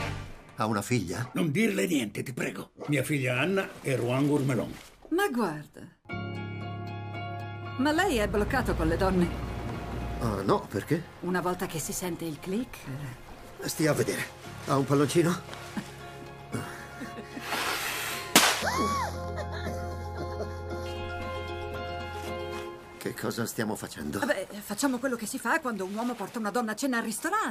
Ha una figlia? Non dirle niente, ti prego. Mia figlia Anna è Juan Gourmelon. Ma guarda. Ma lei è bloccato con le donne? Uh, no, perché? Una volta che si sente il click... Eh. Stia a vedere. Ha un palloncino? Che cosa stiamo facendo? Vabbè, facciamo quello che si fa quando un uomo porta una donna a cena al ristorante.